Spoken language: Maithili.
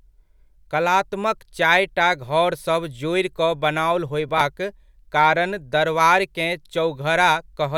कलात्मक चारिटा घरसभ जोड़ि कऽ बनाओल होयबाक कारण दरवारकेँ चौघरा